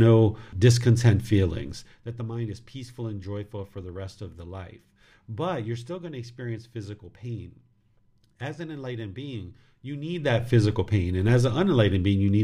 no discontent feelings, that the mind is peaceful and joyful for the rest of the life. But you're still going to experience physical pain. As an enlightened being, you need that physical pain. And as an unenlightened being, you need